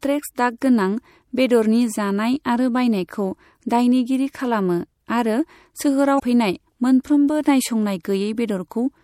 anthrax दागगोनां बेदरनि जानाय आरो बायनायखौ दायनिगिरि खालामो आरो सोहोराव हाबफैनाय मोनफ्रोमबो नायसंनाय गैयै बेदरखौ